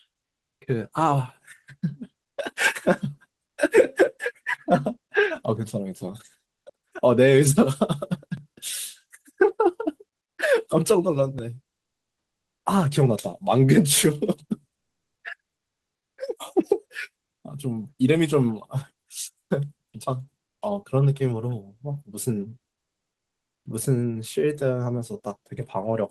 그 아 아 괜찮아 괜찮아. 어내 의자가 깜짝 놀랐네. 아, 기억났다. 망근추. 아, 좀, 이름이 좀, 아, 괜찮, 어, 그런 느낌으로, 막 무슨, 무슨 쉴드 하면서 딱 되게 방어력